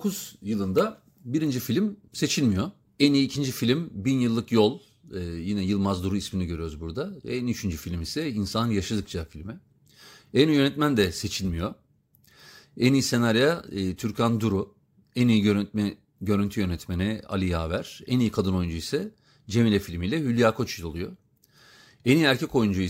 yılında birinci film seçilmiyor. En iyi ikinci film Bin Yıllık Yol. Ee, yine Yılmaz Duru ismini görüyoruz burada. En üçüncü film ise İnsan Yaşadıkça filmi. En iyi yönetmen de seçilmiyor. En iyi senaryo e, Türkan Duru. En iyi görüntme, görüntü yönetmeni Ali Yaver. En iyi kadın oyuncu ise Cemile filmiyle Hülya Koç oluyor. En iyi erkek oyuncu